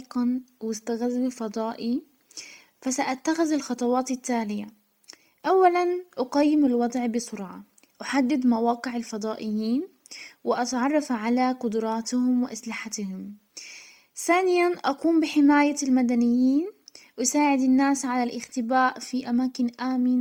وسط غزو فضائي فساتخذ الخطوات التالية: اولا اقيم الوضع بسرعة، احدد مواقع الفضائيين واتعرف على قدراتهم واسلحتهم، ثانيا اقوم بحماية المدنيين اساعد الناس على الاختباء في اماكن امنة